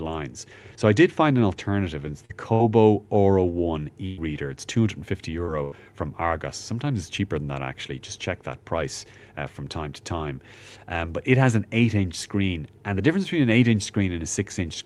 lines. So I did find an alternative, and it's the Kobo Aura 1 e reader. It's 250 euro from Argos. Sometimes it's cheaper than that, actually. Just check that price uh, from time to time. Um, but it has an 8 inch screen, and the difference between an 8 inch screen and a 6 inch